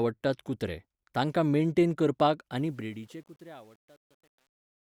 आवडटात कुत्रे, तांकां मेनटेन करपाक आनी ब्रिडीचे कुत्रे आवडटात तशें काय नासता.